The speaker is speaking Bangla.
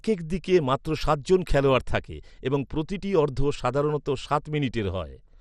একেক দিকে মাত্র সাতজন খেলোয়াড় থাকে, এবং প্রতিটি অর্ধ সাধারণত সাত মিনিটের হয়।